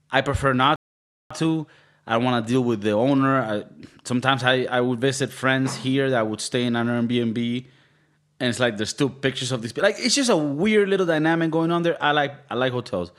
I prefer not to. I don't want to deal with the owner. I, sometimes I, I would visit friends here that would stay in an Airbnb, and it's like there's still pictures of these. Like it's just a weird little dynamic going on there. I like I like hotels,